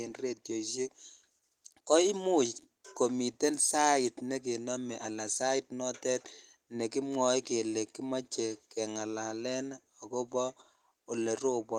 en redioshek ko imuch komiten sait nekinome ala sait nekinome kele kimoche kengalalen akobo oleropondoi